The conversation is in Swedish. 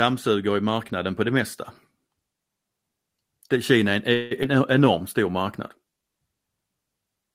dammsuger i marknaden på det mesta. Kina är en, en, enormt stor marknad.